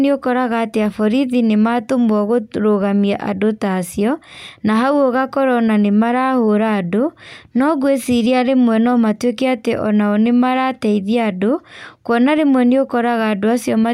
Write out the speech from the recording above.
nĩũkoraga atĩa borithi nĩmatũmwo kũrugamia andũ ta acio, na hau ũgakora ona nĩmarahũra andũ, no ngwĩciria rĩmwe no matuĩke atĩ onao nĩmarĩteithia andũ, kuona rĩmwe nĩũkoraga andũ acio